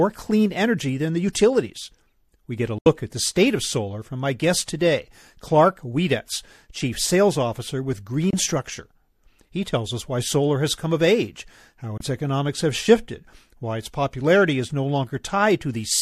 clean energy than the utilities. We get a look at the state of solar from my guest today, Clark Wiedetz, Chief Sales Officer with Green Structure. He tells us why solar has come of age, how its economics have shifted, why its popularity is no longer tied to the